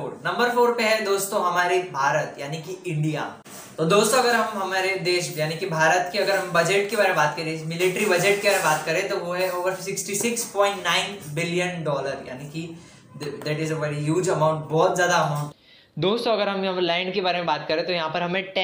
four number four पे है दोस्तों हमारे भारत यानी कि इंडिया तो दोस्तों अगर हम हमारे देश यानी कि भारत की अगर हम बजट के बारे में बात करें मिलिट्री बजट के बारे में बात करें तो वो है ओवर 66.9 बिलियन डॉलर यानी कि that is a very huge amount बहुत ज़्यादा अमाउंट दोस्तों अगर हम यहाँ लैंड के बारे में बात करें तो यहाँ पर हमें